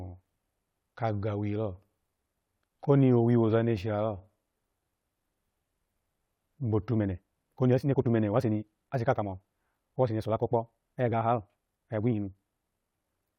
kamo ka ga wilo koni owi woza neshi lalo gboto mene koni ene kotomene wase ni, ase kamo woni osola ko kpo agegehalo oya kwinyinu